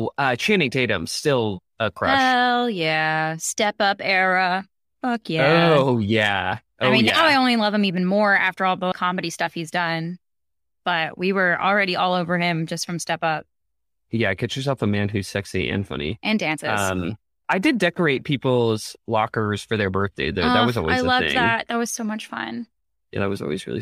uh, Channing Tatum, still a crush. Hell yeah. Step up era. Fuck yeah. Oh, yeah. Oh, I mean, yeah. now I only love him even more after all the comedy stuff he's done. But we were already all over him just from Step Up. Yeah, get yourself a man who's sexy and funny and dances. Um, I did decorate people's lockers for their birthday, though. Oh, that was always I loved thing. that. That was so much fun. Yeah, that was always really